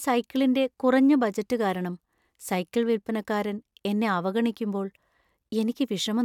സൈക്കിളിന്‍റെ കുറഞ്ഞ ബജറ്റ് കാരണം സൈക്കിൾ വിൽപ്പനക്കാരൻ എന്നെ അവഗണിക്കുമ്പോൾ എനിക്ക് വിഷമം